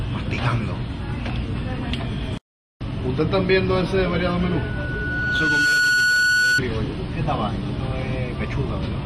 masticando. ¿Ustedes están viendo ese variado menú? Eso es comida tropical, comida criolla. ¿Qué tamaño? Esto es pechuga,